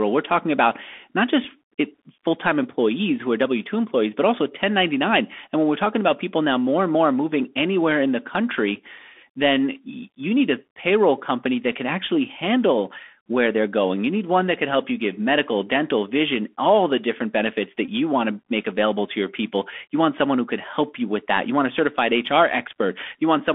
We're talking about not just full-time employees who are W-2 employees, but also 1099. And when we're talking about people now more and more moving anywhere in the country, then you need a payroll company that can actually handle where they're going. You need one that can help you give medical, dental, vision, all the different benefits that you want to make available to your people. You want someone who could help you with that. You want a certified HR expert. You want